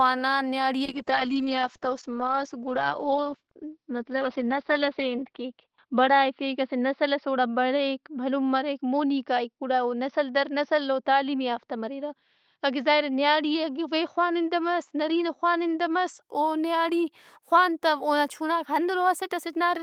خوانا، نیاڑی اگہ تعلیم یافتہ ؤس مس۔ گُڑا او مطلب اسہ نسل ئسے انت کیک بڑھائیفک، اسہ نسل ئس اوڑا بڑھیک بھلن مریک، مونی کائک گڑا او نسل در نسل او تعلیم یافتہ مریرہ۔ اگہ ظاہر اے اگہ نیاڑی بے خوانندہ مس، نرینہ خوانندہ مس، او نیاڑی خوانتو اونا چُناک ہندن اسٹ اسٹ نا اریر